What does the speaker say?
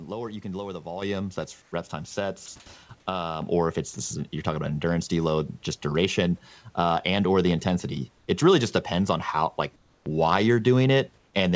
lower you can lower the volumes. That's reps times sets, um, or if it's this is you're talking about endurance deload, just duration, uh, and or the intensity. It really just depends on how like why you're doing it, and